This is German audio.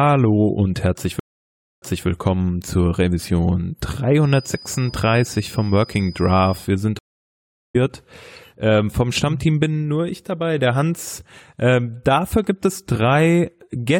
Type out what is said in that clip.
Hallo und herzlich willkommen zur Revision 336 vom Working Draft. Wir sind viert. Ähm, vom Stammteam bin nur ich dabei, der Hans. Ähm, dafür gibt es drei